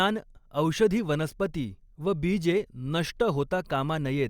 औषधी वनस्पती व बीजे नष्ट होता कामा नयेत.